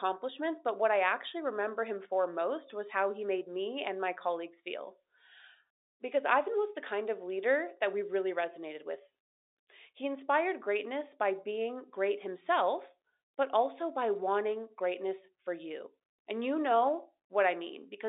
accomplishments, but what I actually remember him for most was how he made me and my colleagues feel. Because Ivan was the kind of leader that we really resonated with. He inspired greatness by being great himself but also by wanting greatness for you. And you know what I mean, because